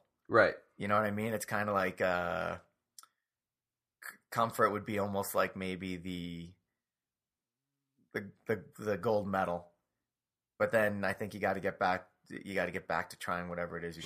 Right. You know what I mean? It's kind of like uh, comfort would be almost like maybe the, the the the gold medal, but then I think you got to get back you got to get back to trying whatever it is you're